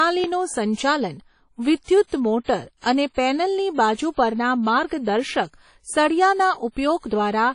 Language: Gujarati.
પ્રણાલીનું સંચાલન વિદ્યુત મોટર અને પૅનલની બાજુ પરના માર્ગદર્શક સળિયાના ઉપયોગ દ્વારા